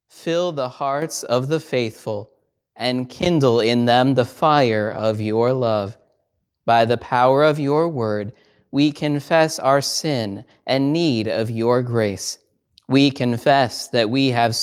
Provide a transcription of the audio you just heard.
fill the hearts of the faithful and kindle in them the fire of your love. By the power of your word, we confess our sin and need of your grace. We confess that we have